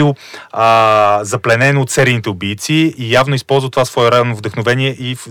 бил а, запленен от серийните убийци и явно използва това свое районно вдъхновение и